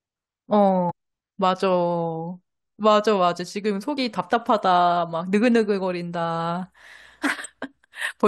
어, 맞아. 맞아, 맞아. 지금 속이 답답하다. 막 느글느글거린다.